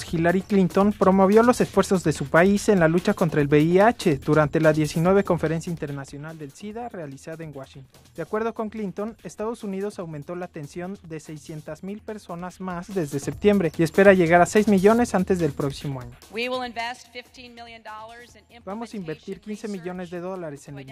Hillary Clinton, promovió los esfuerzos de su país en la lucha contra el VIH durante la 19 Conferencia Internacional del SIDA realizada en Washington. De acuerdo con Clinton, Estados Unidos aumentó la atención de 600.000 personas más desde septiembre y espera llegar a 6 millones antes del próximo año. Vamos a invertir 15 millones de dólares en